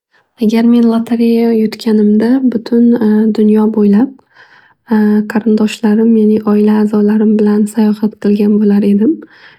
Agar men lotareya yutganimda butun dunyo bo'ylab qarindoshlarim yani oila azolarim bilan sayohat qilgan bo'lar edim.